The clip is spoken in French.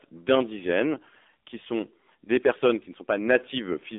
d'indigènes, qui sont des personnes qui ne sont pas natives